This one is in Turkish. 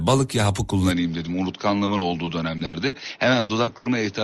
balık yağı hapı kullanayım dedim unutkanlığımın olduğu dönemlerde. Hemen dudaklarımın etrafında